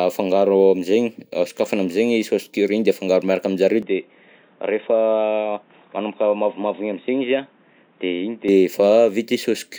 afangaro am'zegny, a sokafana am'zegny saosy curry iny de afangaro miaraka aminjareo, de rehefa manomboka mavomavo iny amizay izy an de igny de efa vita i saosy